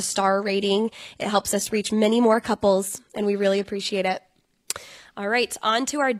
star rating. It helps us reach many more couples, and we really appreciate it. All right, on to our